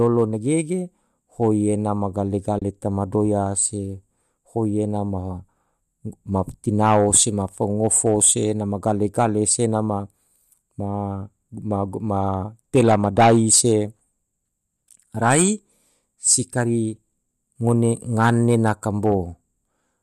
lolo nage ge hoi ena ma gale gale tama doya se hoi ena ma maftinao se mafongofo se ena ma gale gale se ena ma- tela madai se rai si kari ngone ngan ena kambo